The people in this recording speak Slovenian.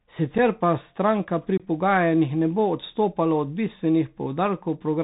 Sicer pa stranka pri pogajanjih ne bo odstopala od bistvenih poudarkov